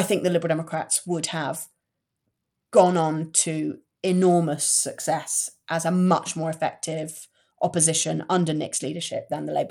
think the liberal democrats would have gone on to enormous success as a much more effective opposition under nick's leadership than the labour